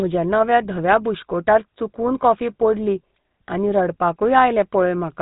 म्हज्या नव्या धव्या बुश्कोटार चुकून कॉफी पडली आनी रडपाकय आयलें पळय म्हाका.